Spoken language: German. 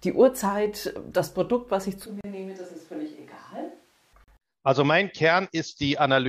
die Uhrzeit, das Produkt, was ich zu mir nehme, das ist völlig egal? Also mein Kern ist die Analyse